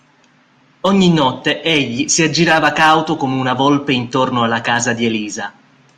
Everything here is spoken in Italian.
Ogni notte egli si aggirava cauto come una volpe intorno alla casa di Elisa.